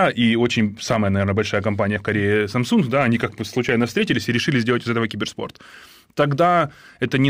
и очень самая, наверное, большая компания в Корее Samsung, да, они как бы случайно встретились и решили сделать из этого киберспорт. Тогда это не